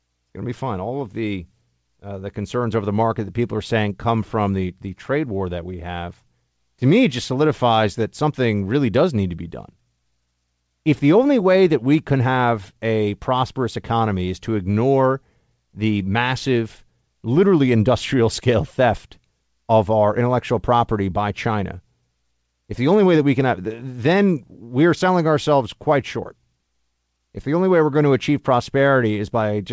going to be fine. All of the uh, the concerns over the market that people are saying come from the the trade war that we have, to me, it just solidifies that something really does need to be done if the only way that we can have a prosperous economy is to ignore the massive, literally industrial scale theft of our intellectual property by China, if the only way that we can have, then we're selling ourselves quite short. If the only way we're going to achieve prosperity is by just